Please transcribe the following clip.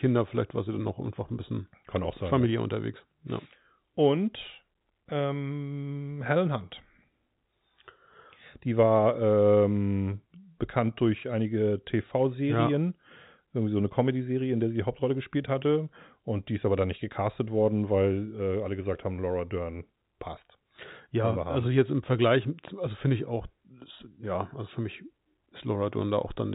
Kinder. Vielleicht war sie dann noch einfach ein bisschen Kann auch sein, familiär ja. unterwegs. Ja. Und ähm, Helen Hunt. Die war ähm, bekannt durch einige TV-Serien. Ja. Irgendwie so eine Comedy-Serie, in der sie die Hauptrolle gespielt hatte. Und die ist aber dann nicht gecastet worden, weil äh, alle gesagt haben, Laura Dern passt. Ja, also jetzt im Vergleich, also finde ich auch, ja, also für mich ist Laura Dern da auch dann